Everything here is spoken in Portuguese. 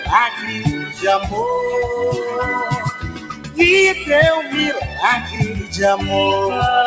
milagre de amor. Vida é um milagre de amor.